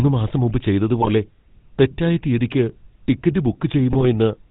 മാസം മുമ്പ് ചെയ്തതുപോലെ തെറ്റായ തീയതിക്ക് ടിക്കറ്റ് ബുക്ക് ചെയ്യുമോ എന്ന്